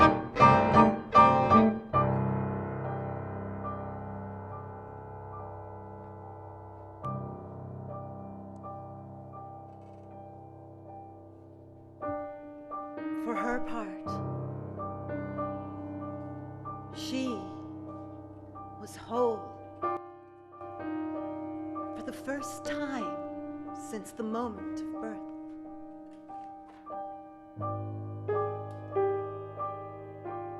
She was whole. For the first time since the moment of birth,